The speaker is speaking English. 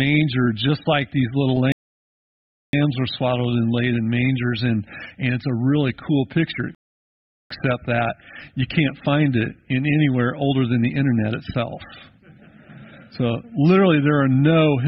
manger, just like these little lambs were swaddled and laid in mangers. And, and it's a really cool picture, except that you can't find it in anywhere older than the internet itself. So, literally, there are no